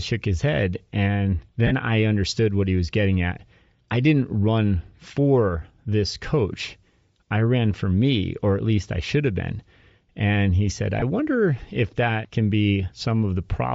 shook his head. And then I understood what he was getting at. I didn't run for this coach, I ran for me, or at least I should have been. And he said, I wonder if that can be some of the problem